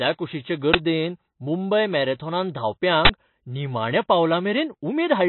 रस्त्याकुशीचे गर्देन मुंबय मॅरेथॉनांत धांवप्यांक निमाण्या पावलामेरेन उमेद